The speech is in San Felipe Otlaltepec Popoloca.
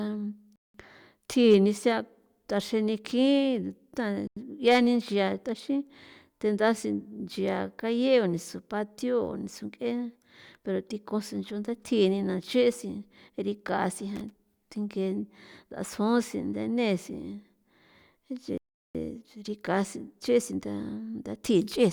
thji ni sea da chrjeni khjirn nda deani chia ndaxin tendasi nchia calle ni su patiu' ni su nk'e pero ti cosa nchu tathjini na nche si rikasi thinge ndasjon sen si ndanesi cherikasi che si nda thi thi nch'esi.